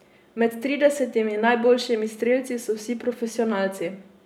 Med tridesetimi najboljšimi strelci so vsi profesionalci.